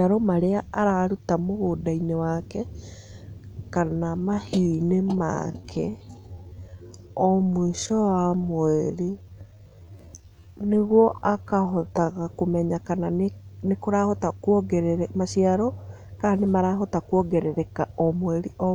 marĩa araruta mũgũnda-inĩ wake kana mahiu-inĩ make, o mũico wa mweri, nĩguo akahotaga kũmenya kana nĩ kũrahota, maciaro kana nĩ marahota kuongerereka o mweri o